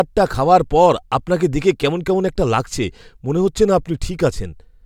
খাওয়ার পর আপনাকে দেখে কেমন কেমন একটা লাগছে। মনে হচ্ছে না আপনি ঠিক আছেন!